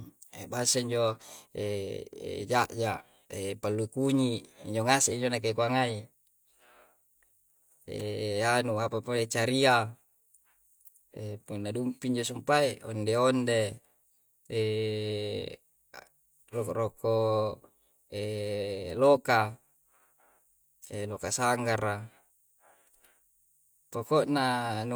base injo ja'ya pallu kunyi injo ngaseng injo puangae anu apa poeng, cariang puna dum'ping injo sumpae, onde-onde a ro'ko-ro'ko loka. Loka sanggara, poko'na nu